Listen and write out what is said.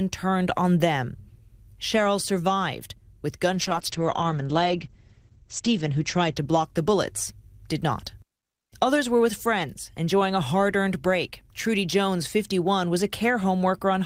turned on them. Cheryl survived, with gunshots to her arm and leg. Stephen, who tried to block the bullets, did not. Others were with friends, enjoying a hard earned break. Trudy Jones, 51, was a care home worker on